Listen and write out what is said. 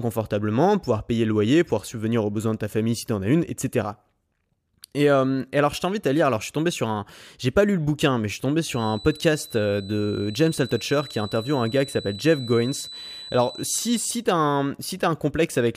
confortablement, pouvoir payer le loyer, pouvoir subvenir aux besoins de ta famille si t'en as une, etc. Euh, et, alors, je t'invite à lire. Alors, je suis tombé sur un. J'ai pas lu le bouquin, mais je suis tombé sur un podcast euh, de James Altucher qui interviewe un gars qui s'appelle Jeff Goins. Alors, si, si t'as un, si un complexe avec